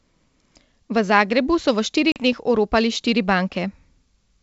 V Zagrebu so v štirih dneh oropali štiri banke.